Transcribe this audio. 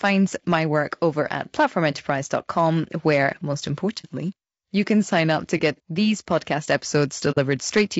find my work over at platformenterprise.com, where, most importantly, you can sign up to get these podcast episodes delivered straight to